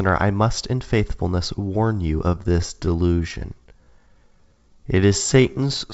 I must in faithfulness warn you of this delusion. It is Satan's